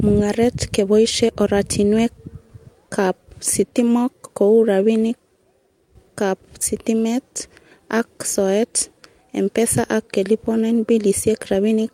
mungaret keboishie oratinwek ab sitimok kou rabinik ab sitimet ak soet ,mpesa ak keliponen bilisiek rabinikab